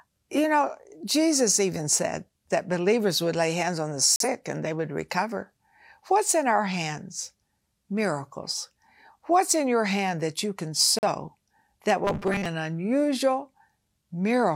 You know, Jesus even said that believers would lay hands on the sick and they would recover. What's in our hands? Miracles. What's in your hand that you can sow that will bring an unusual miracle